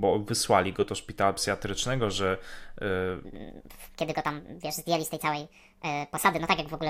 bo wysłali go do szpitala psychiatrycznego, że yy, kiedy go tam, wiesz, zdjęli z tej całej E, posady. No tak jak w ogóle